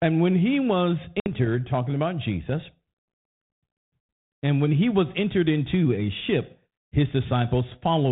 And when he was entered, talking about Jesus, and when he was entered into a ship, his disciples followed